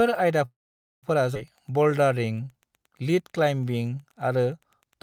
आयदाफोरा bouldering, lead climbing आरो